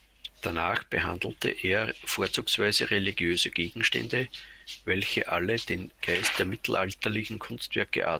Danach behandelte er vorzugsweise religiöse Gegenstände, welche alle den Geist der mittelalterlichen Kunstwerke